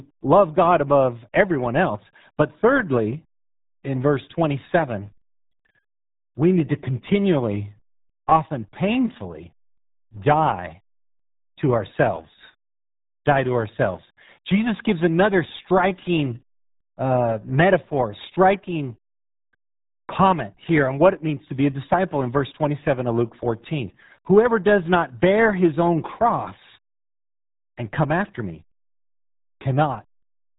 love God above everyone else, but thirdly, in verse 27, we need to continually, often painfully, die to ourselves. Die to ourselves. Jesus gives another striking uh, metaphor, striking comment here on what it means to be a disciple in verse 27 of Luke 14. Whoever does not bear his own cross and come after me cannot be my disciple.